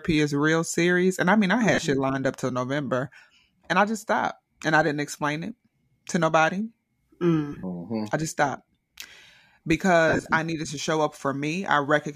is Real series. And I mean, I had mm-hmm. shit lined up till November and I just stopped and I didn't explain it to nobody. Mm. Mm-hmm. I just stopped because I needed to show up for me. I recognized